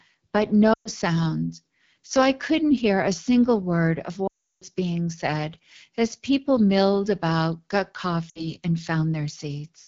but no sound. So I couldn't hear a single word of what being said as people milled about, got coffee, and found their seats.